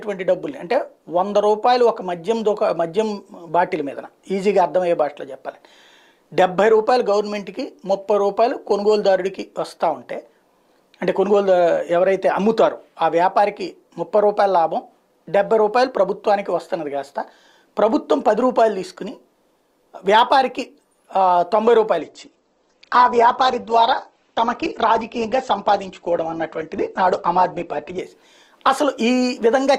డబ్బులు అంటే వంద రూపాయలు ఒక మద్యం దొక మద్యం బాటిల్ మీదన ఈజీగా అర్థమయ్యే భాషలో చెప్పాలి డెబ్భై రూపాయలు గవర్నమెంట్కి ముప్పై రూపాయలు కొనుగోలుదారుడికి వస్తూ ఉంటే అంటే కొనుగోలుదారు ఎవరైతే అమ్ముతారో ఆ వ్యాపారికి ముప్పై రూపాయల లాభం డెబ్బై రూపాయలు ప్రభుత్వానికి వస్తున్నది కాస్త ప్రభుత్వం పది రూపాయలు తీసుకుని వ్యాపారికి తొంభై రూపాయలు ఇచ్చి ఆ వ్యాపారి ద్వారా తమకి రాజకీయంగా సంపాదించుకోవడం అన్నటువంటిది నాడు ఆమ్ ఆద్మీ పార్టీ చేసింది అసలు ఈ విధంగా